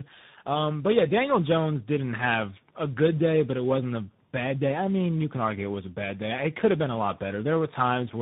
Um, but yeah, Daniel Jones didn't have a good day, but it wasn't a bad day. I mean, you can argue it was a bad day. It could have been a lot better. There were times